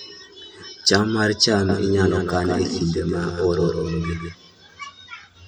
cham mar cham inyalo kan e kinde ma oro onge